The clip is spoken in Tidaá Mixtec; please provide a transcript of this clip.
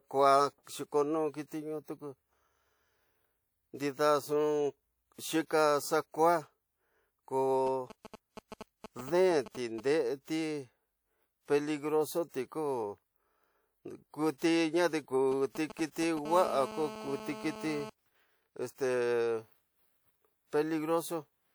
ñu xika, xakua ko deeti, ndeeni, groxoti ko kuti, ñadi kuti kiti wasa ko kuti kiti peligroso